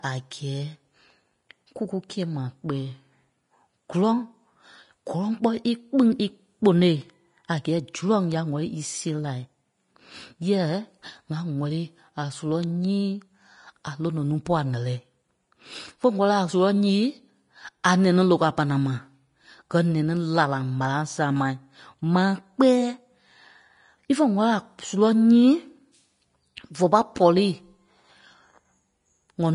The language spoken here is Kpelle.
a gɛ́ɛ kú kúkîe maa kpɛ́ɛ. Gɔ́lɔŋ, gɔ́lɔŋ kpɔ́ í kpîŋ í kponôi a gɛ́ɛ zurɔ̂ŋ ya ŋ̀wɛ̂lii í sée lai. Yɛ̂ɛ ŋa ŋ̀wɛ̂lii a surɔ̂ŋ nyíi a lono núu pɔ́ a ǹɛ́lɛɛi. Fé ŋ̀wɛ̂lii a surɔ̂ŋ nyíi a nɛnî lôkwa panaŋ ma, gɛ́ nɛnî laraŋ ɓarâa sámai. Maa kpɛ́ɛ, ífe ŋ̀wɛ̂lii a surɔ̂ŋ nyíi vé pâi pɔ̂rii ŋɔ